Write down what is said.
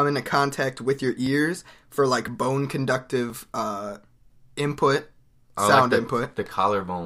into contact with your ears for like bone conductive uh, input, oh, sound like the, input. The collarbone